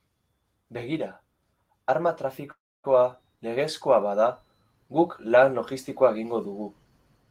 Begira, arma trafikoa legezkoa bada, guk lan logistikoa egingo dugu.